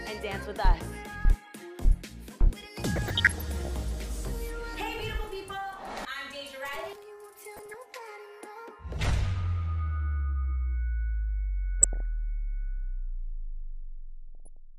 and dance with us. Hey, beautiful people. I'm Deja Riley.